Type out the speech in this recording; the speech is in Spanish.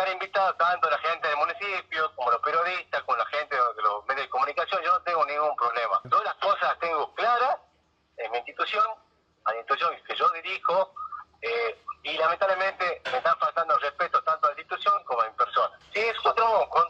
tanto la gente del municipio como los periodistas, con la gente de los medios de comunicación, yo no tengo ningún problema. todas las cosas las tengo claras en mi institución, a la institución que yo dirijo, eh, y lamentablemente me están faltando respeto tanto a la institución como a mi persona. Si es otro contra